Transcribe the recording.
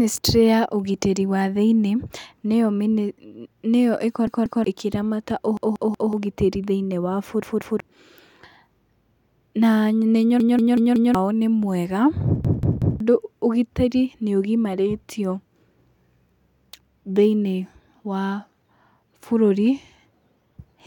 Ministry ya ũgitĩri wa thĩiniĩ, nĩyo ĩkoragwo ĩkĩramata ũhoro wa ũgitĩri thĩiniĩ wa bũrũri, na nĩnyonaga wĩra wao nĩmwega tondũ ũgitĩri nĩ ũgimarĩtio thĩiniĩ wa bũruri